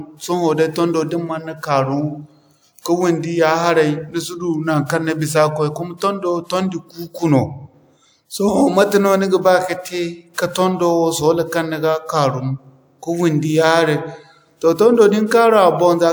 sohõ da tondo din man'na kaaru ka windi ya harai ni si du naŋkaŋ ni bisa koy kuma tondo tondi kuuku no. Sohõ mate no ni ga ba ka te ka tondo wo sola kaŋ ni ga kaaru ka windi ya harai? Toh tondo din kaaru a boŋ za